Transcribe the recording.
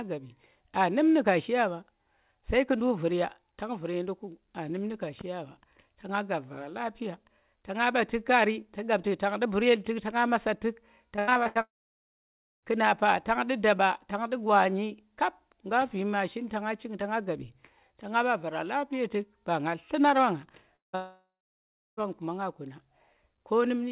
gaɓi aa num nu̱ ka shiya ɓa sai ku̱ duk vu̱rya tong vu̱r ye nɗu̱kiu aa num nu̱ ka shiya ɓa ta nga gap vara lapiya ta nga ɓa tu̱k kaari tu̱ gap tu̱k tang nɗu̱ mburyel tu̱k ta nga masa tuk tanga ɓa tang ƙu̱napa, tang nɗu̱ daba, tang nɗu̱ gwaani, kap nga vii machin ta nga ching ta nga gaɓi, ta nga ɓa vara lapiya tu̱k ba nga tlu̱nar ɓanga ɓannga yang nga kuna komun